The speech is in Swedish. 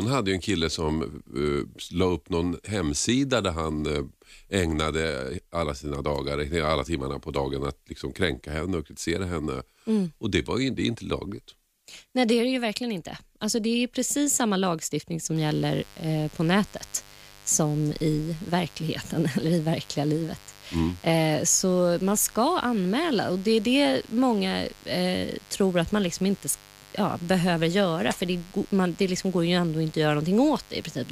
hade en kille som uh, la upp någon hemsida där han uh, ägnade alla sina dagar, alla timmarna på dagen att liksom kränka henne och kritisera henne. Mm. Och det var det är inte lagligt. Nej, det är det ju verkligen inte. Alltså, det är precis samma lagstiftning som gäller eh, på nätet som i verkligheten eller i verkliga livet. Mm. Eh, så man ska anmäla och det är det många eh, tror att man liksom inte ja, behöver göra. För det, man, det liksom går ju ändå inte att göra någonting åt det i princip. Det